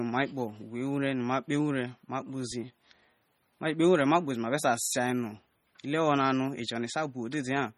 oma, kpo obo ewure makpozi yo ma